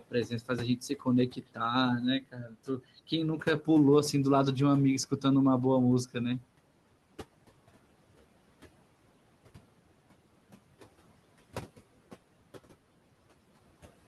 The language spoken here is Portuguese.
presença, faz a gente se conectar, né, cara? Tu, quem nunca pulou assim do lado de um amigo escutando uma boa música, né?